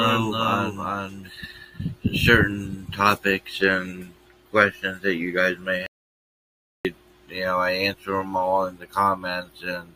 run low on certain topics and questions that you guys may you know, I answer them all in the comments, and